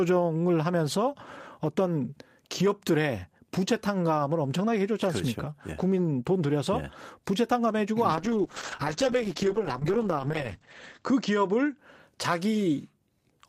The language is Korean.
조정을 하면서 어떤 기업들의 부채 탕감을 엄청나게 해줬지 그렇죠. 않습니까? 그렇죠. 예. 국민 돈 들여서 예. 부채 탕감해주고 음. 아주 알짜배기 기업을 남겨놓은 다음에 그 기업을 자기